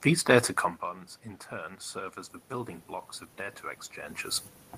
These data components in turn serve as the "building blocks" of data exchanges.